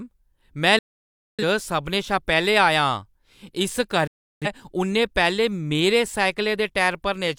में च सभनें शा पैह्‌लें आई आं, इस करियै उʼन्नै पैह्‌लें मेरे साइकलै दे टायर भरने